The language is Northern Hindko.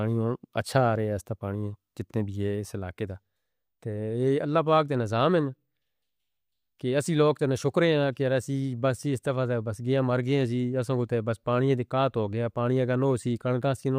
پانی اچھا آ رہے ہیں اس تے پانی جتنے بھی ہے اس علاقے دا۔ یہ اللہ پاک دے نظام ہیں کہ اسی لوگ تے شکر ہیں کہ رباسی اس دفعہ بس گئے ہیں مر گئے ہیں۔ اسی بس پانی دی کات ہو گیا ہے پانی اگر نہ ہو سی کھڑکاں سی نہ